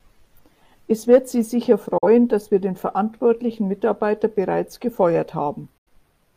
Es wird Sie sicher freuen, dass wir den verantwortlichen Mitarbeiter bereits gefeuert haben.